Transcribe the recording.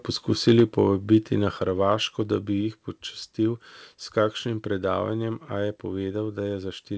poskusili povabiti na Hrvaško, da bi jih počastil s kakšnim predavanjem, a je povedal, da je za štiri